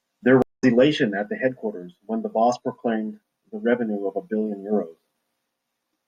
There elation at the headquarters when the boss proclaimed the revenue of a billion euros.